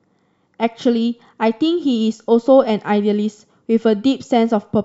actually I think he is also an idealist with a deep sense of